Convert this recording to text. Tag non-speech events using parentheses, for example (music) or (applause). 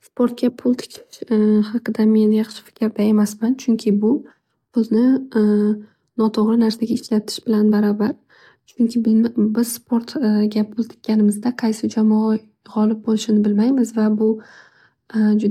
Sportga pul tikish (hesitation) haqida men yaxshi fikrda emasman. Chunki bu pulni (hesitation) noto'g'ri narsaga ishlatish bilan barabar. Chunki bilma- biz sport (hesitation) ga pul tikkanimizda qaysi jamoa g'olib bo'lishini bilmaymiz va bu (hesitation)